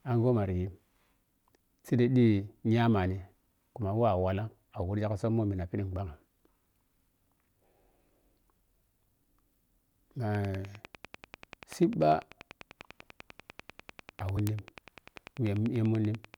anghe we marayi saidai ɗi gyamani kumawe a wala murgi ka summmoh mina phiɗig ɓhang eh siiɓa wunning miya miya monnig